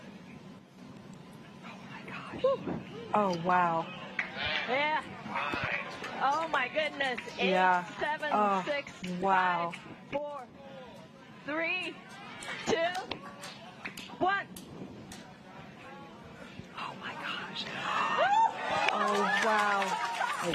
Oh, oh wow. Yeah. Oh my goodness. Eight, yeah. seven, oh, six, wow. Five, four, three, two, one. Oh my gosh. oh wow